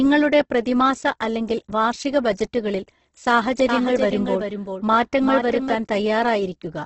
നിങ്ങളുടെ പ്രതിമാസ അല്ലെങ്കിൽ വാർഷിക ബജറ്റുകളിൽ സാഹചര്യങ്ങൾ വരുമ്പോൾ മാറ്റങ്ങൾ വരുത്താൻ തയ്യാറായിരിക്കുക.